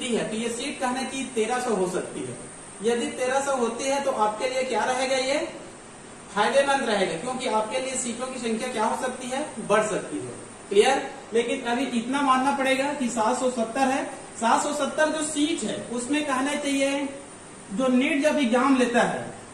है तो ये सीट कहने की 1300 हो सकती है यदि 1300 होती है तो आपके लिए क्या रहेगा ये फायदेमंद रहेगा क्योंकि आपके लिए सीटों की संख्या क्या हो सकती है बढ़ सकती है क्लियर लेकिन अभी इतना मानना पड़ेगा कि 770 है 770 जो सीट है उसमें कहना चाहिए जो नीट जब एग्जाम लेता है